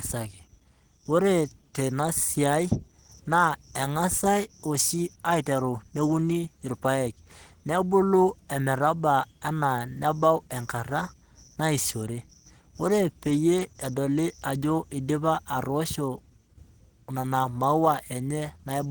etekesaki .ore tenasia enaa angasai oshi neuni irpaek ,nebulu ometabau enaa nabau enkata naishore, ore peyie edoli ajo eidipa atoosho nena mauwa enye naibor